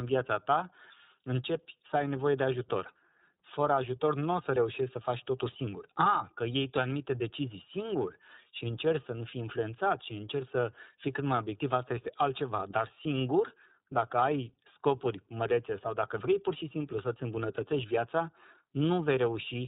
viața ta începi să ai nevoie de ajutor. Fără ajutor nu o să reușești să faci totul singur. A, că iei tu anumite decizii singur și încerci să nu fii influențat și încerci să fii cât mai obiectiv, asta este altceva, dar singur dacă ai scopuri mărețe sau dacă vrei pur și simplu să-ți îmbunătățești viața, nu vei reuși